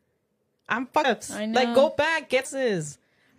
I'm fucking refs. Like, go back, get classes.